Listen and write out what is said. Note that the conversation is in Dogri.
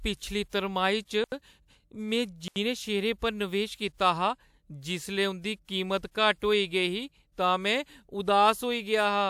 पिछली तरमाही च में जिʼनें शेयरें च नवेश कीता हा, जिसलै उंʼदी कीमत घट्ट होई गेई ही तां में उदास होई गेआ हा।